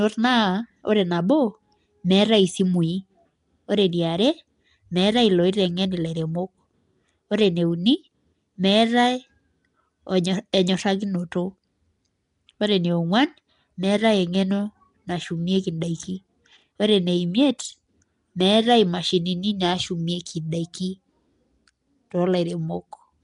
naa meatai isimui ,koree eniare meataae enkisuma, nemeeaatae loitengeni nematae enyorakinoto nemeatai imashinini na shumieki indaiki oo lairemok